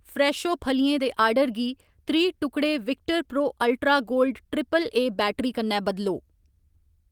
फ्रैशो फलियें दे आर्डर गी त्रीह्‌ टुकड़े victor pro ultra gold AAA battery कन्नै बदलो